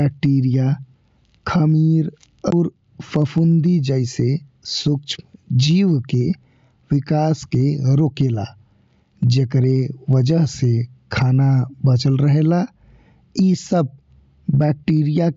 Bacteria, खमीर और फफूंदी जैसे सूक्ष्म जीव के विकास के रोकेला। जेकरा वजह से खाना बचल रहेला ई सब बैक्टीरिया